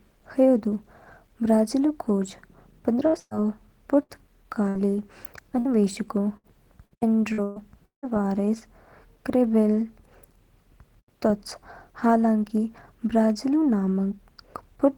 ह्यू दू। ब्राज़ीलऊ खोज पंद्रह सौ पुर्तगाली अन्वेषक पेड्रो अल्वारेस कैब्रल तोच। हालांकि, ब्राज़ीलऊ नामंग